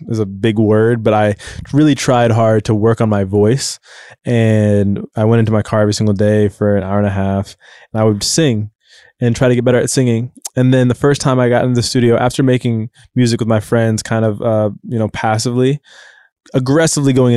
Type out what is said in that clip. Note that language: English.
is a big word but i really tried hard to work on my voice and i went into my car every single day for an hour and a half and i would sing and try to get better at singing and then the first time i got into the studio after making music with my friends kind of uh, you know passively aggressively going